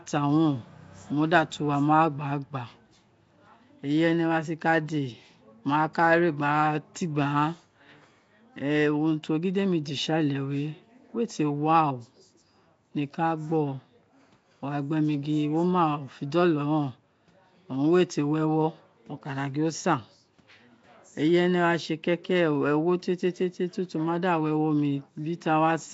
ta wun omo da tu wa mo wa gba gba eyi ene wa si ka dée maka ré gba ti gbi aghan urun tiwo din dé mi din si ale wé wéè té wa o niko owun a gbóò awa gin gbe gin ofo dolo ren ogho éè té wi ewo mo ka da gin o san éyi ene wa sé kẹke ewo tie tie ti o dawi ewo mi bi tie wa